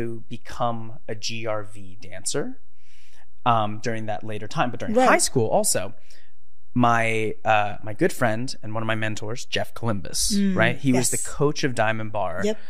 to become a grv dancer um, during that later time but during right. high school also my uh, my good friend and one of my mentors jeff columbus mm, right he yes. was the coach of diamond bar yep.